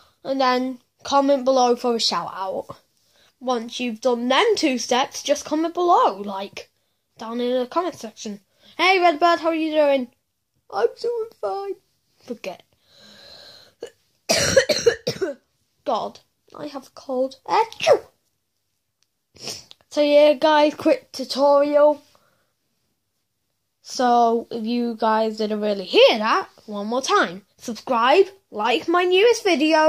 and then comment below for a shout out once you've done them two steps, just comment below, like down in the comment section. Hey, Redbird, how are you doing? I'm doing fine. Forget. God, I have a cold. Achoo! So yeah, guys, quick tutorial. So if you guys didn't really hear that, one more time. Subscribe, like my newest videos,